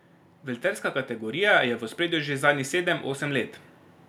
Velterska kategorija je v ospredju že zadnjih sedem, osem let.